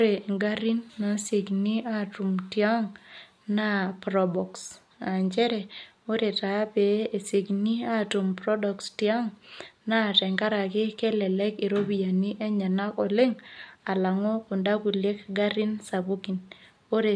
Ore ngarin nasiekini atum tiang naa probox, aa nchere ore taa pesiokini atum prodox tiang naa tenkaraki kelelek iropiyiani enyenak oleng alangu kunda kulie ngarin sapukin. Ore